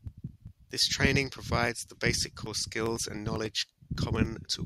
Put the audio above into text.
This training provides the basic core skills and knowledge common to